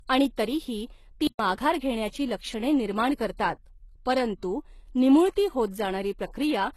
आणि तरीही ती माघार घेण्याची लक्षणे निर्माण करतात, परंतु निमुळती होत जाणारी प्रक्रिया